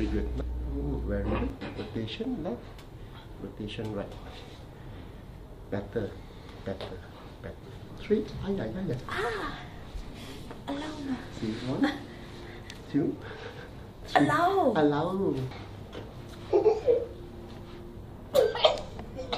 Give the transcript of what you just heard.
good Ooh, very good rotation left rotation right better better better three ay ay ay ay ah alone see one two three. alone alone